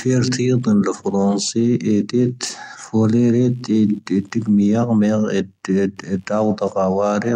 ⴷⵉⴼⴻⵔ ⵜⵀⵉⵔ ⴷⵉⵏ ⵍⴰⴼ ⴼⵔoⵏⵙⴻ, ⴻⴷⴻⵜ ⴼoⵍⴻⵔⴻ, ⴻⴷⴻⵜ ⴷⵉⴳⵎⵉⴻⵔ ⵎⴻⵔ, ⴻⴷⴰⵓⴷⴰ ⴳⴰⵡⴰⵔⵉⵔ